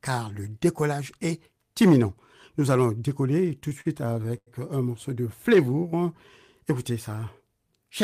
car le décollage est imminent. Nous allons décoller tout de suite avec un morceau de flavour. Écoutez ça.